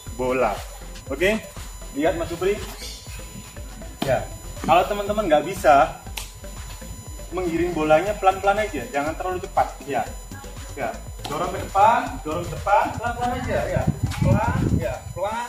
bola. Oke, lihat Mas Supri. Ya, kalau teman-teman nggak bisa mengiring bolanya pelan-pelan aja, jangan terlalu cepat. Ya, ya, dorong ke depan, dorong ke depan, pelan-pelan aja. Ya, pelan, ya, pelan,